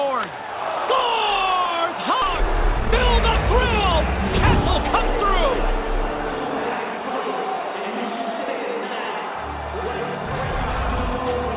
boards. Scores! Hot dog! Phil the thrill! Kessel comes through!